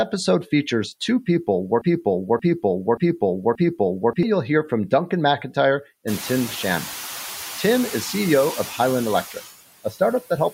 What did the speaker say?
episode features two people working you'll hear from Duncan McIntyre and Tim Shannon. Tim is CEO of Highland Electric, a startup that helps